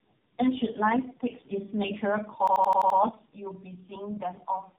and should life takes its nature course you'll be seeing them off